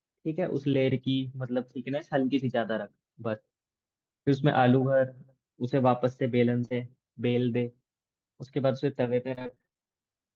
ठीक है उस लेयर की मतलब थिकनेस हल्की सी ज्यादा रख बस फिर उसमें आलू भर उसे वापस से बेलन से बेल दे उसके बाद उसे तवे पे रख